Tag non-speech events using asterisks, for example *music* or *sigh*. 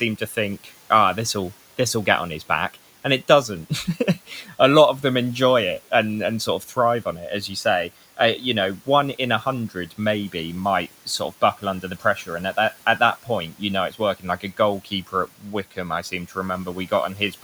seem to think, ah, this will this will get on his back, and it doesn't. *laughs* a lot of them enjoy it and and sort of thrive on it, as you say. Uh, you know, one in a hundred maybe might sort of buckle under the pressure, and at that at that point, you know, it's working. Like a goalkeeper at Wycombe, I seem to remember, we got on his